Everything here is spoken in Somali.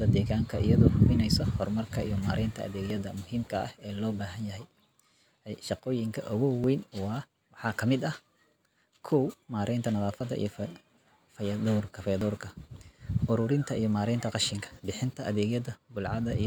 oo hormariyaan adeegyada kow waxaa kamid ah mareynta fayadhowrka iyo nadafada aasaasiga ah ee bulshada ee ka jira deegaannada ay